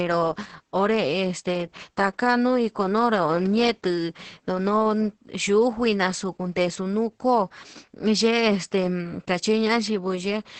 venró, onre este takanru ikonoro ñetuu yondo nuijinax xukundexu nuko niye'e este kaxii naxhii nuyee